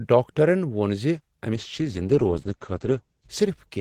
ڈاکٹرن ووٚن ز أمس چھ زندٕ روزنہٕ خٲطرٕ صرف